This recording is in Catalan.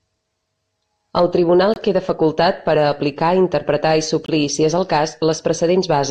El tribunal queda facultat per a aplicar, interpretar i suplir, si és el cas, les precedents